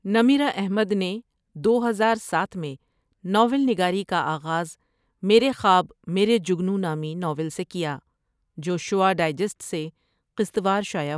نمرہ احمدنے دو ہزار ساتھ میں ناول نگاری کا آغاز میرے خواب میرے جگنو نامی ناول سے کیا جو شعاع ڈائجسٹ سے قسط وار شائع